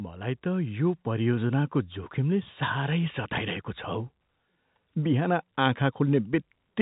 मलाई त यो परियोजनाको जोखिमले साह्रै सताइरहेको छ हौ। बिहान आँखा खुल्ने बित्तिकै